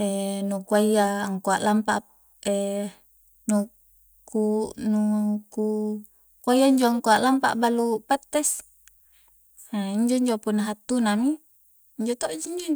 nu kuayya angkua a'lampa a nu ku-nu ku kuayya injo angkua lampa a' balu pettes injo-njo punna hattuna mi injo to'ji injo-njo